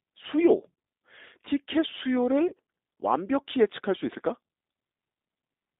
수요. 티켓 수요를 완벽히 예측할 수 있을까?